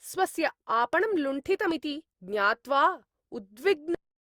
स्वस्य आपणं लुण्ठितमिति ज्ञात्वा उद्विग्नः